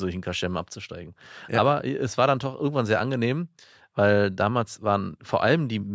solchen Kaschemmen abzusteigen. Ja. Aber es war dann doch irgendwann sehr angenehm, weil damals waren vor allem die